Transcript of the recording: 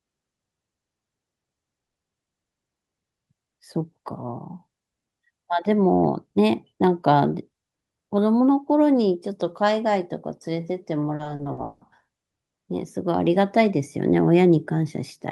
そっか。まあでもね、なんか子供の頃にちょっと海外とか連れてってもらうのは、ね、すごいありがたいですよね。親に感謝した